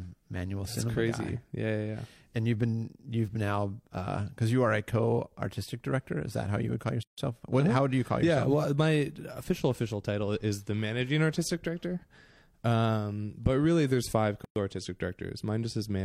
manual That's cinema crazy. guy. Yeah, yeah, yeah. And you've been you've now because uh, you are a co artistic director. Is that how you would call yourself? What, uh-huh. how do you call yourself? Yeah, well, my official official title is the managing artistic director. Um, but really, there's five co artistic directors. Mine just is